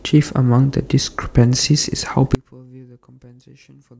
chief among the discrepancies is how people view compensation for